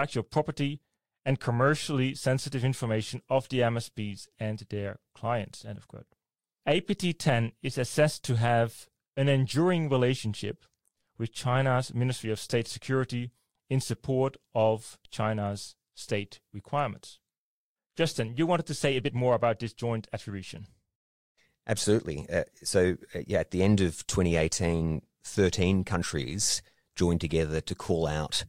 property and commercially sensitive information of the MSPs and their clients, end of quote. APT 10 is assessed to have an enduring relationship with China's Ministry of State Security in support of China's state requirements. Justin, you wanted to say a bit more about this joint attribution. Absolutely. Uh, so, uh, yeah, at the end of 2018, 13 countries joined together to call out